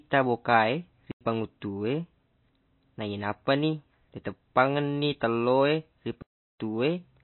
boka e ri panguttu e nainappa ni iteppangenni tello e ri panguttu e